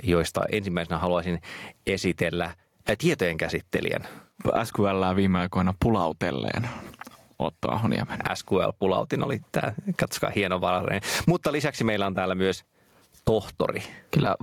joista ensimmäisenä haluaisin esitellä äh, tietojen käsittelijän. SQL viime aikoina pulautelleen. Otto Ahoniemen. SQL-pulautin oli tämä, katsokaa hieno varainen. Mutta lisäksi meillä on täällä myös tohtori. Kyllä,